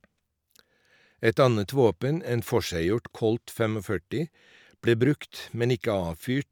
Et annet våpen, en forseggjort colt 45, ble brukt, men ikke avfyrt,